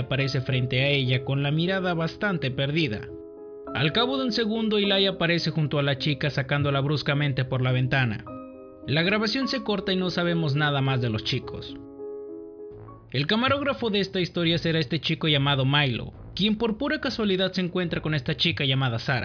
aparece frente a ella con la mirada bastante perdida. Al cabo de un segundo, Eli aparece junto a la chica sacándola bruscamente por la ventana. La grabación se corta y no sabemos nada más de los chicos. El camarógrafo de esta historia será este chico llamado Milo, quien por pura casualidad se encuentra con esta chica llamada Sara.